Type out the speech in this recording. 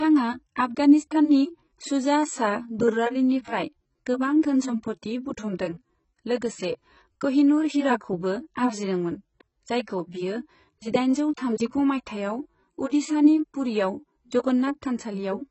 बिथाङा आफगानिस्ताननि शुजा शाह दुर्रानीनिफ्राय गोबां धोन सम्फथि बुथुमदों, लोगोसे क'हिनूर हीराखौबो आरजिदोंमोन, जायखौ बियो जिदाइनजौ थामजिगु मायथाइयाव अ'डिशानि पुरीआव जगन्नाथ थानसालियाव